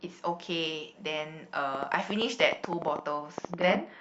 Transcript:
it's okay then uh I finish that two bottles then